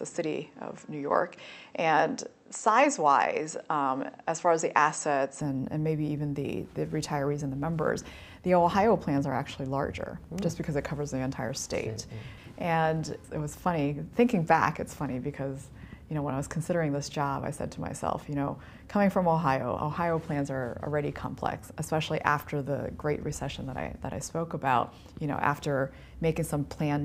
the city of New York, and size-wise, um, as far as the assets and, and maybe even the, the retirees and the members, the Ohio plans are actually larger mm. just because it covers the entire state. And it was funny, thinking back, it's funny because you know, when I was considering this job, I said to myself, you know, coming from Ohio, Ohio plans are already complex, especially after the Great Recession that I that I spoke about. You know, after making some plan